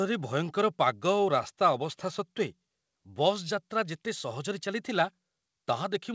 ଭୟଙ୍କର ପାଗ ଓ ରାସ୍ତା ଅବସ୍ଥା ସତ୍ତ୍ୱେ ବସ୍ ଯାତ୍ରା ଯେତେ ସହଜରେ ଚାଲିଥିଲା, ତାହା ଦେଖି